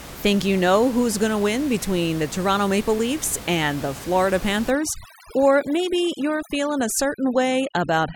Think you know who's going to win between the Toronto Maple Leafs and the Florida Panthers? Or maybe you're feeling a certain way about